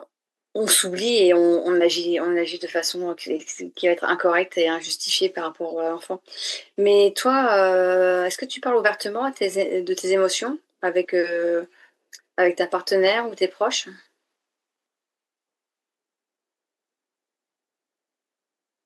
on s'oublie et on, on agit, on agit de façon qui, qui va être incorrecte et injustifiée par rapport à l'enfant. Mais toi, euh, est-ce que tu parles ouvertement à tes- de tes émotions avec, euh, avec ta partenaire ou tes proches?